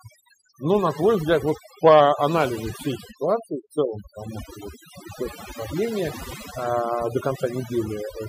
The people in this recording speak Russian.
ну, на твой взгляд, вот по анализу всей ситуации в целом, потому что вот с учетом продления а, до конца недели э,